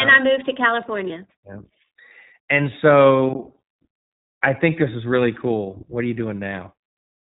and I moved to California. Yeah. And so I think this is really cool. What are you doing now?